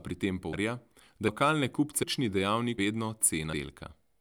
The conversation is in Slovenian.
pri tem poudarja, da lokalne kupce ključni dejavnik vedno cena izdelka.